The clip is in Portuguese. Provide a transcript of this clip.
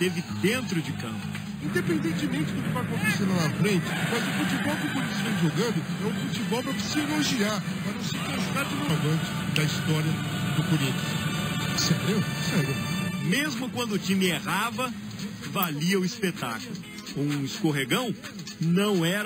dentro de campo independentemente do que vai acontecer lá na frente, mas o futebol que o Corinthians vem jogando é um futebol para se elogiar, para não se cansar de novo da história do Corinthians. Sério? Sério. Mesmo quando o time errava, valia o espetáculo. Um escorregão não era